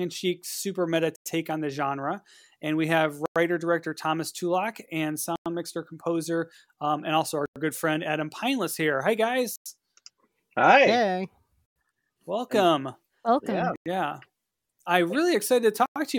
tongue-in-cheek, super meta take on the genre. And we have writer-director Thomas Tulak and sound mixer composer, um, and also our good friend Adam Pineless here. Hi, guys. Hi. Hey. Welcome. Welcome. Yeah. yeah. I really excited to talk to you